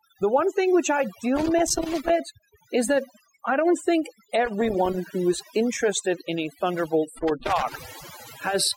The one thing which I do miss a little bit is that I don't think everyone who is interested in a Thunderbolt 4 dock has